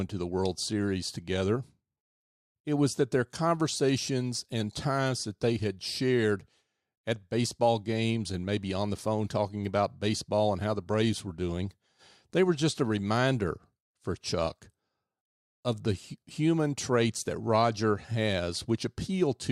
to the World Series together. It was that their conversations and times that they had shared at baseball games and maybe on the phone talking about baseball and how the Braves were doing, they were just a reminder for Chuck of the hu- human traits that Roger has, which appeal to